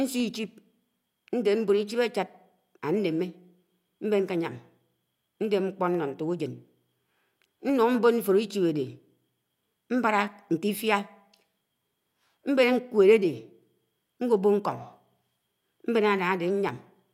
ñsie̱ íchíp ñded ńded m̄bo̱n íchib āchad ānemé m̄ben ñkeyám ńdep ǹkpo n̄no ńtokejen, ñnun m̄bon ñfod íchib ádɛ m̄balá ñte ífia ñben ñkwed āde ñgwo̱bo̱ ñko̱n, mbēn ālan āde ñyam